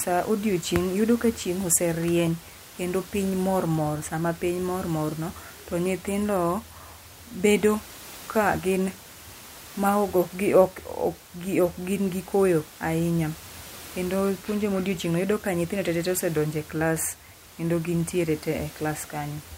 saa odiechieng' yudo ka chieng' oserienye kendo piny mor mor sama piny moro morno to nyithindo bedo ka gin ma ok gin koyo ahinya kendo puonjo modiechieng'no yudo ka nyithindo tete ose donje eklas kendo ginntiere te eklas kanyo.